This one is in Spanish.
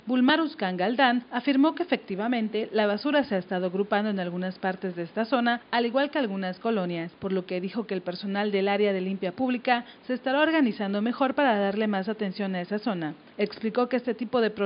Bulmar Uscan Galdán, afirmó que efectivamente la basura se ha estado agrupando en algunas partes de esta zona, al igual que algunas colonias, por lo que dijo que el personal del área de limpia pública se estará organizando mejor para darle más atención a esa zona. Explicó que este tipo de